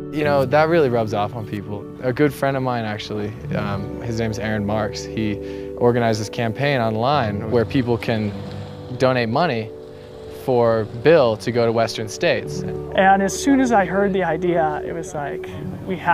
You know, that really rubs off on people. A good friend of mine, actually, um, his name's Aaron Marks. He organized this campaign online where people can donate money for Bill to go to Western States. And as soon as I heard the idea, it was like, we have